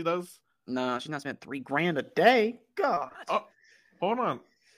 does. No, nah, she's not spending three grand a day. God. Oh, hold on,